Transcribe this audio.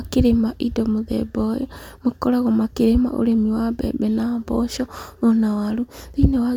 makĩrĩma indo mũthemba ũyũ, makoragwo makĩrĩma ũrĩmi wa mbembe na mboco , ona waru, thĩiniĩ wa